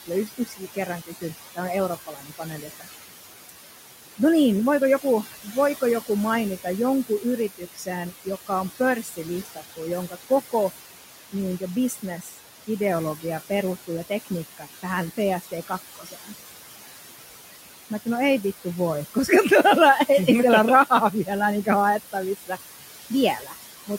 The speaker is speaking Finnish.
Yksi, yksi kerran kysy, tämä on eurooppalainen paneeli, että No niin, voiko joku, voiko joku mainita jonkun yrityksen, joka on pörssilistattu, jonka koko niin business ideologia perustuu ja tekniikka tähän PSD2. Mä että no ei vittu voi, koska tuolla ei, ei siellä rahaa vielä niin haettavissa vielä, mutta